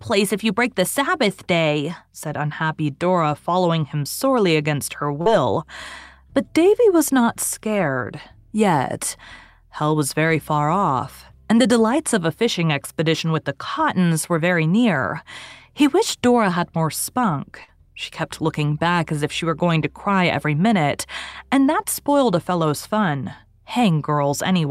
place if you break the Sabbath day, said unhappy Dora, following him sorely against her will. But Davy was not scared, yet. Hell was very far off, and the delights of a fishing expedition with the Cottons were very near. He wished Dora had more spunk. She kept looking back as if she were going to cry every minute, and that spoiled a fellow's fun. Hang girls,